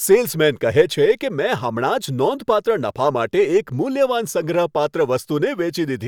Salesman કહે છે કે, મેં હમણાં જ નોંધપાત્ર નફા માટે એક મૂલ્યવાન સંગ્રહપાત્ર વસ્તુને વેચી દીધી.